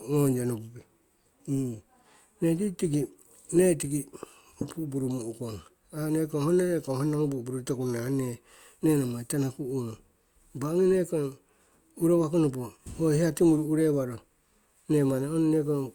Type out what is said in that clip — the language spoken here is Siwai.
ongong yo nopupii. Nee tii tiki, nee tiki pu'puru mu'kong ho neekong honna gnung pu'puru kurukong toku nahah nee, nee nommai tanakuh gnung impah ongi neekong urowah gnung ong hia tiingu urewaro nee manni ho nekong